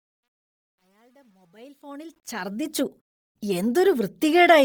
അയാൾ അയാൾടെ മൊബൈൽ ഫോണിൽ ഛർദ്ദിച്ചു. എന്തൊരു വൃത്തികേടായിരുന്നു.